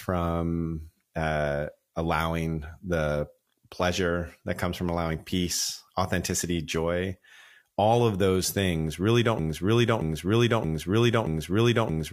from uh, allowing the pleasure that comes from allowing peace, authenticity, joy, all of those things really don't